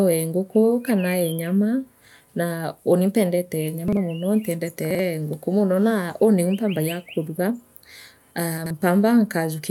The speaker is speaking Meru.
ee nguka kana ee nyama naa unii mpendete e nyama mono ntiendete ee nguku mono naa uu niu mpambagia kuruga aa mpambaa nkajukia